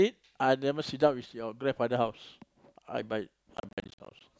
I never sit down with your grandfather house I buy it I buy this house